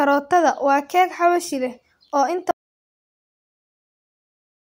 karootada waa keeg xawaash leh oo inta